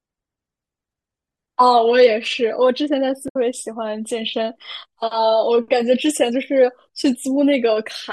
哦，我也是。我之前在斯别喜欢健身，呃，我感觉之前就是去租那个卡，